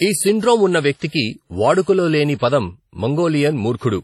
ఈ సిండ్రోమ్ ఉన్న వ్యక్తికి వాడుకలో లేని పదం మంగోలియన్ మూర్ఖుడు.